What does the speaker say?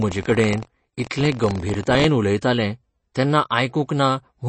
म्हजेकडेन इतलें गंभीरतायेन उलयतालें तेन्ना आयकूंक ना